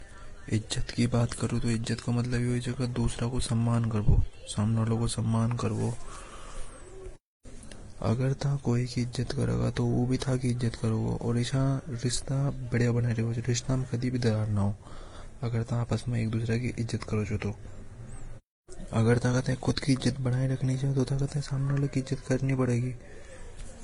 इज्जत की बात करु तो सामने वाला को सम्मान करने। अगर था सामने वाला की इज्जत करेगा तो वो भी थकी इज्जत करेगा और आशय थक रिश्ता बढ़िया बना रेवे च अग्र था आपस में एक दूसरा की इज्जत करो तो। अगर थाई कूद की इज्जत बननी हे तो थाई सामने वाला की इज्जत करनी पड़ेगी।